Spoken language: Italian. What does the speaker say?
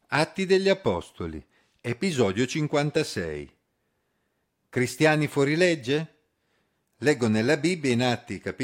Atti degli Apostoli, episodio 56. Cristiani fuori legge? Leggo nella Bibbia in Atti